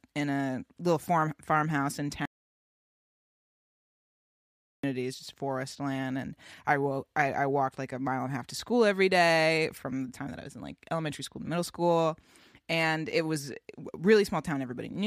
in a little farm farmhouse in town, community is just forest land, and I will I, I walked like a mile and a half to school every day from the time that I was in like elementary school to middle school and it was really small town. Everybody knew